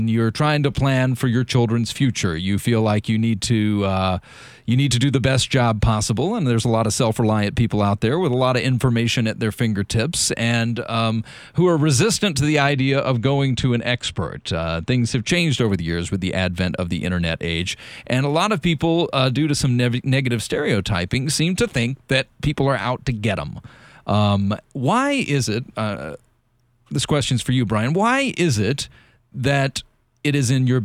you're trying to plan for your children's future, you feel like you need to uh, you need to do the best job possible, and there's a lot of self-reliant people out there with a lot of information at their fingertips, and um, who are resistant to the idea of going to an expert. Uh, things have changed over the years with the advent of the internet age, and a lot of people, uh, due to some ne- negative stereotyping, seem to think that people are out to get them. Um, why is it? Uh, this question's for you, Brian. Why is it that it is in your